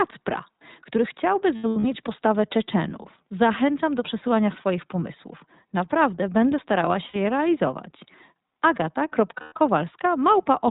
Kacpra, który chciałby zrozumieć postawę Czeczenów. Zachęcam do przesyłania swoich pomysłów. Naprawdę będę starała się je realizować. agata.kowalska